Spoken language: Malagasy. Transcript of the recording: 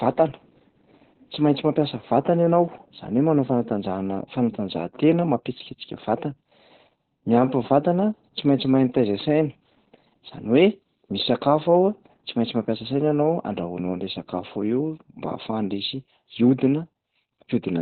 vatana, tsy maintsy mampiasa vatana ianao, zany hoe manao fanatanjahana- fanatanjahantena mampihetsiketsika vatana. Miampy ny vatana tsy maintsy mahay mitaiza saina; zany hoe misy sakafo ao a, tsy maintsy mampiasa saina ianao andrahoanao an'lay sakafo ao io mba ahafahan'lay izy hihodina- mampihodina